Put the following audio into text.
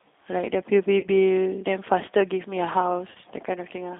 like the p_u_b bills then faster give me a house that kind of thing ah